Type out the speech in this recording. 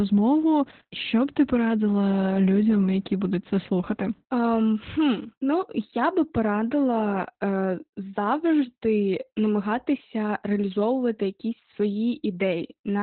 розмову, що б ти порадила людям, які будуть це слухати? Um, хм, Ну, я би порадила е, завжди намагатися реалізовувати якісь свої ідеї,